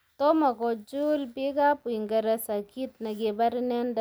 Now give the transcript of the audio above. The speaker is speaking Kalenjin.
Tomo kojuul bikab uingereza kiit nekibar inendet